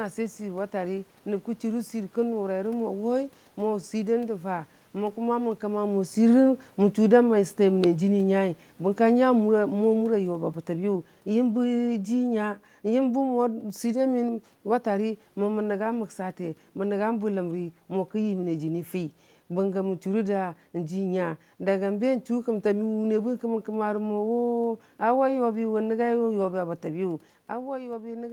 nali swir wa tari nəb kə churə swir, kən nʊraire mo swidandə mə mə kəma mo swir nən, chʊ du swiməne jinii nyai, bər ki a nya mə wa mʊri n yʊbita bətətbiyʊ, n yəmbə ji nya, nyəmbə mo swir da məyən watari, mo mən nəngu məksate mən nənya bwiləmri mo kən yui məne jinii fi, bəngə mən chʊrə da ji nya be chʊ kəmta miyʊ wʊnəbʊtəng kəmə kəmarə mo a wai yʊbi, wʊng nənyaiwe yʊbi a bətəbiyʊ wai yəniwʊng nəngai